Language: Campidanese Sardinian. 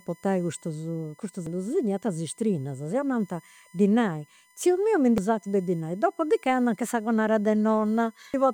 portai custus custus arregallus, si diant is strinas. Si 'onant dinai, tziu miu mi ndi sacu 'e dinai. Dopodiche andu a che sa connada de nonna, ddi